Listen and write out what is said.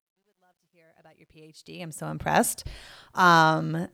we would love to hear about your PhD. I'm so impressed. Um,